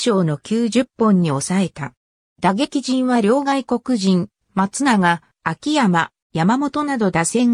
小の90本に抑えた。打撃陣は両外国人、松永、秋山、山本など打線